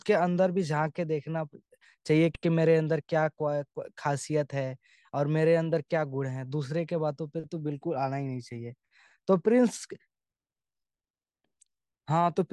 के अंदर भी झांक के देखना चाहिए कि मेरे अंदर क्या क्वा- क्वा- खासियत है और मेरे अंदर क्या गुण है दूसरे के बातों पे तो बिल्कुल आना ही नहीं चाहिए तो प्रिंस हाँ तो